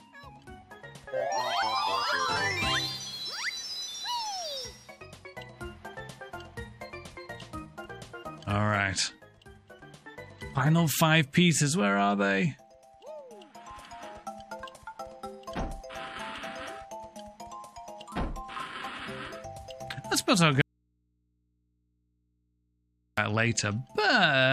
five pieces. Where are they? I suppose I could back later, but...